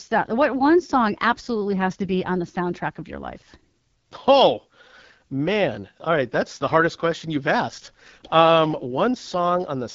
sound. What one song absolutely has to be on the soundtrack of your life? Oh man! All right, that's the hardest question you've asked. Um, one song on the